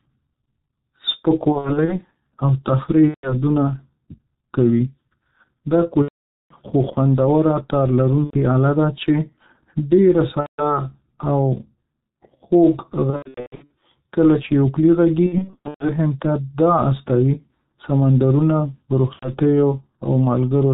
سپکوالی، او تفریح یادونه کوي. دا خو خوندوره تار لرونکې آله ده چې ډېر او خوږ غږ لري. کله چې یوکلې غږیږي، نو ذهن ته د استوایي سمندرونو، رخصتیو، او ملګرو